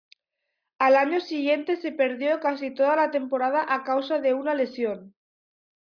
Al año siguiente se perdió casi toda la temporada a causa de una lesión.